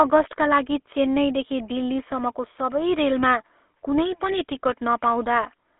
अगस्टका लागि चेन्नईदेखि दिल्लीसम्मको सबै रेलमा कुनै पनि टिकट नपाउँदा